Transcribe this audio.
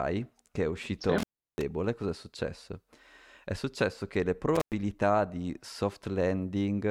che è uscito sì. debole. Cos'è successo? È successo che le probabilità di soft landing,